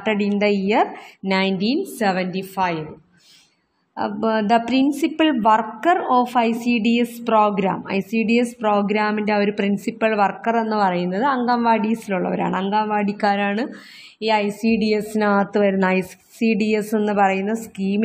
in the year nineteen seventy five the principal worker of I C D S programme I C D S പ്രോഗ്രാമിൻ്റെ ആ ഒരു principal worker എന്ന് പറയുന്നത് അംഗൻവാടീസിലുള്ളവരാണ് അംഗൻവാടിക്കാരാണ് ഈ ഐ സി ഡി എസിനകത്ത് വരുന്ന ഐ സി ഡി എസ് എന്ന് പറയുന്ന